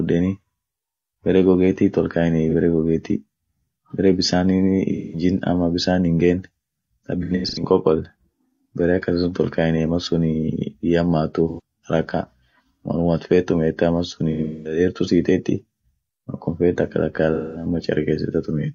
kodaa gogess kass ketee olkayetaa baree jituu hiitein.